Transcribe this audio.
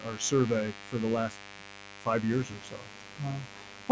our, survey for the last five years or so. Wow. Well,